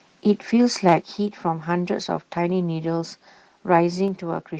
IT feels like heat from hundreds of tiny needles rising to A